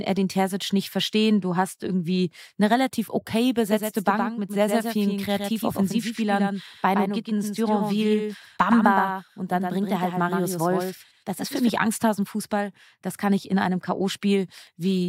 Edin Terzic nicht verstehen. Du hast irgendwie eine relativ okay besetzte Bank mit sehr, sehr vielen Kreativ-Offensivspielern. Beino Gittens, Duranville, Bamba und dann bringt er halt Marius Wolf. Das ist für mich Angsthasenfußball. Das kann ich in einem K.O.-Spiel wie